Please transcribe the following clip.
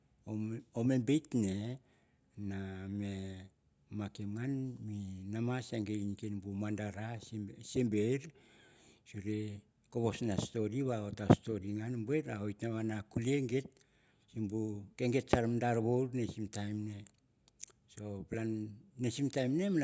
or tem no bit noe makim ngan mi nama se gi madar simberi suru kavo sena stori va ot ta stori ngan buin a wit na kulei git se bu ke git se bu ke git sa madar wur sim time nge ne sim time nge